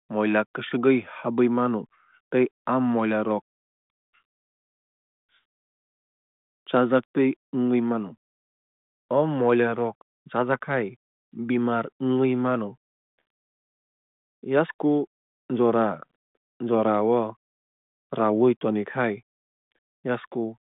moila kwswgwui habui mano tei aa moila rok chajaktwui wngwui mano. O moila rok chajakhai bemar wngwui mano. Yasku jora jora o rawui tonikhai yasku